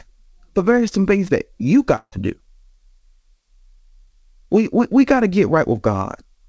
But there's some things that you got to do. We, we, we got to get right with God.